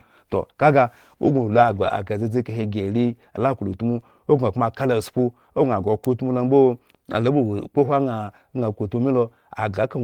kaga owo gno fa aga dzadzi kahe gi la klo utmu gna aka lo spu owo gna gre okhroutmu lo ambo lo spu owo gna gre okhro utmu mii lo eka gno